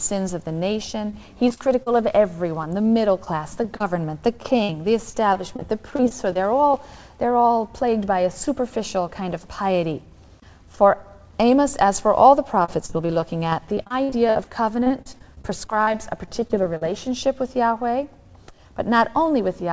sins of the nation. He's critical of everyone the middle class, the government, the king, the establishment, the priesthood. They're all, they're all plagued by a superficial kind of piety. For Amos, as for all the prophets we'll be looking at, the idea of covenant prescribes a particular relationship with Yahweh but not only with